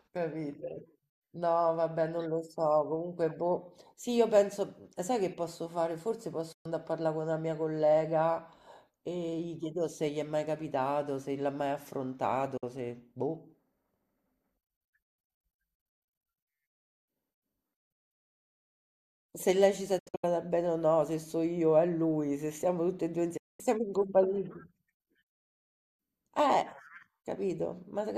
capito? No, vabbè, non lo so, comunque, boh. Sì, io penso, sai che posso fare? Forse posso andare a parlare con una mia collega e gli chiedo se gli è mai capitato, se l'ha mai affrontato, se, boh. Se lei ci si è trovata bene o no, se so io, è lui, se siamo tutte e due insieme, siamo incompatibili. Eh, capito? Magari